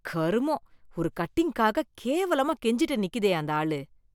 கருமொம், ஒரு கட்டிங்காக கேவலமா கெஞ்சிகிட்டு நிக்குதே அந்த ஆளு.